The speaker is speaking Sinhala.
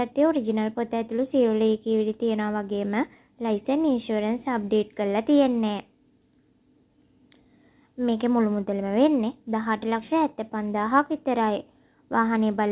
රථයේ ඔරිජිනල් පොත ඇතුළු සියලු ලේකී විලි තියෙනවා වගේම ලයිසන් ඉන්ෂුරන්ස් අප්ඩේට් කරලා තියෙන්නේ. මේකේ මුළු මුදලම වෙන්නේ 18 ලක්ෂ 75000ක් විතරයි. වාහනේ